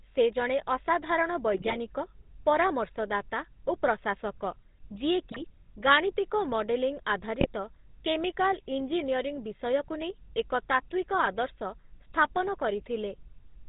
ସେ ଜଣେ ଅସାଧାରଣ ବୈଜ୍ଞାନିକ, ପରାମର୍ଶଦାତା ଓ ପ୍ରଶାସକ, ଯିଏ କି ଗାଣିତିକ ମଡେଲିଂ ଆଧାରିତ କେମିକାଲ ଇଞ୍ଜିନିୟରିଂ ବିଷୟକୁ ନେଇ ଏକ ତାତ୍ତ୍ଵିକ ଆଦର୍ଶ ସ୍ଥାପନ କରିଥିଲେ ।